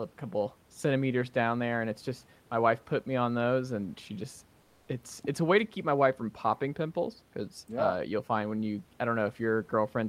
lip a couple centimeters down there and it's just my wife put me on those and she just it's it's a way to keep my wife from popping pimples because yeah. uh, you'll find when you I don't know if your girlfriend's